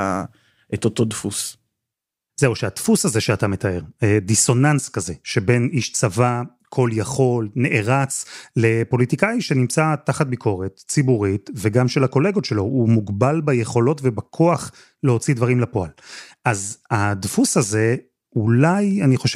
ה, את אותו דפוס. זהו, שהדפוס הזה שאתה מתאר, אה, דיסוננס כזה, שבין איש צבא, כל יכול, נערץ, לפוליטיקאי שנמצא תחת ביקורת ציבורית, וגם של הקולגות שלו, הוא מוגבל ביכולות ובכוח להוציא דברים לפועל. אז הדפוס הזה, אולי, אני חושב,